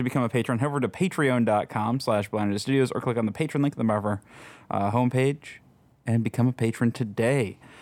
become a patron, head over to patreon.com slash studios or click on the patron link on the Marver uh, homepage and become a patron today.